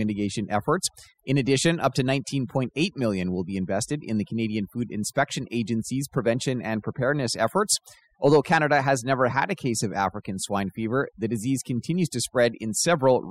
mitigation efforts. In addition, up to $19.8 million will be invested in the Canadian Food Inspection Agency's prevention and preparedness efforts. Although Canada has never had a case of African swine fever, the disease continues to spread in several